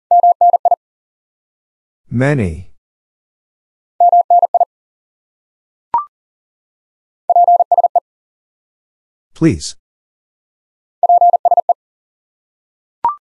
Many. Please.